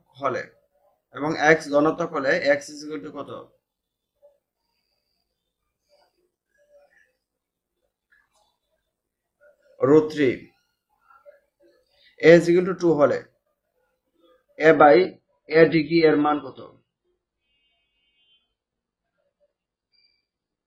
হলে এবং এক্স ধনাত্মক হলে এক্স ইজ ইকুয়াল টু কত root three A is two two হলে এ বাই এ ডিগ্রি এর মান কত